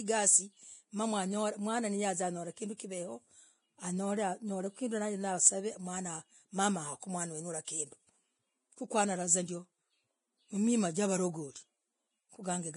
igasii mwa mwana nahaza hanyole kinduu kivehoo hanyole kinduu nesav mama nekemwana hulah kinduu. ko kwanyalah vuzah ndioo. mwima chavalagoli kwenge